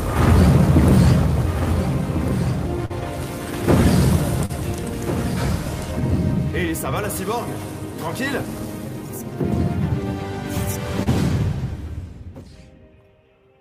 Et ça va la cyborg Tranquille